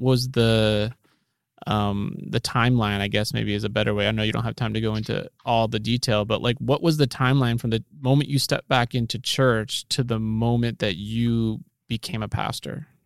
was the um the timeline i guess maybe is a better way i know you don't have time to go into all the detail but like what was the timeline from the moment you stepped back into church to the moment that you became a pastor